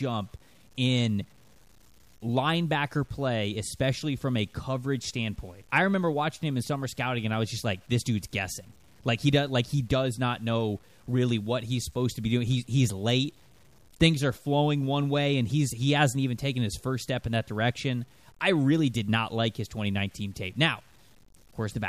jump in linebacker play, especially from a coverage standpoint. I remember watching him in summer scouting and I was just like, this dude's guessing. Like he does like he does not know really what he's supposed to be doing. He's he's late. Things are flowing one way and he's he hasn't even taken his first step in that direction. I really did not like his 2019 tape. Now, of course, the